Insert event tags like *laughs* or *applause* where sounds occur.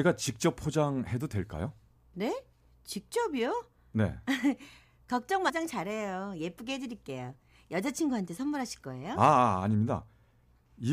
직접 포장해도 될까요? 네? 직접이요? 네. *laughs* 걱정 포장 잘해요. 예쁘게 해드릴게요. 여자친구한테 선물하실 거예요? 아, 아 아닙니다.